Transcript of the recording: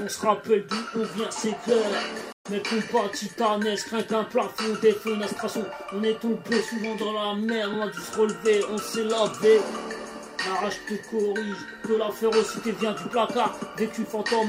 On se rappelle d'où on vient, c'est clair. Mes compas titanes rien qu'un plafond des on est tombé souvent dans la mer, on a dû se relever, on s'est lavé. Arrache te corrige, que la férocité vient du placard. Vécu fantôme